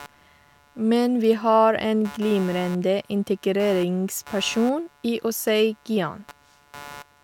Men vi har en glimrende integreringsperson i Osei Gyan.